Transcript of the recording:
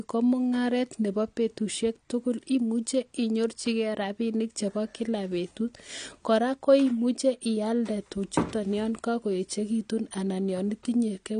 komungaret Nebo betushektugul imuche inyorchi gei rabinik chebo kila bebtut koraa koimuchi iyalde tuchuton yangaechekitun anan yanitinye